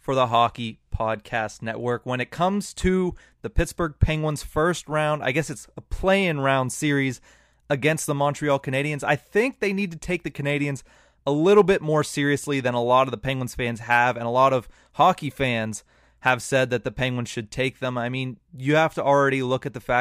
for the Hockey Podcast Network. When it comes to the Pittsburgh Penguins' first round, I guess it's a play in round series against the Montreal Canadiens, I think they need to take the Canadiens a little bit more seriously than a lot of the Penguins fans have, and a lot of hockey fans have said that the Penguins should take them. I mean, you have to already look at the